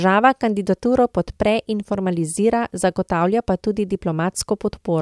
Država kandidaturo podpre in formalizira, zagotavlja pa tudi diplomatsko podporo.